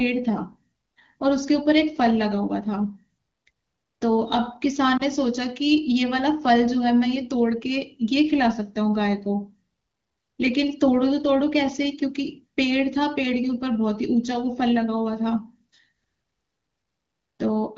पेड़ था और उसके ऊपर एक फल लगा हुआ था तो अब किसान ने सोचा कि ये वाला फल जो है मैं ये तोड़ के ये खिला सकता हूँ गाय को लेकिन तोड़ो तो तोड़ो कैसे क्योंकि पेड़ था पेड़ के ऊपर बहुत ही ऊंचा वो फल लगा हुआ था तो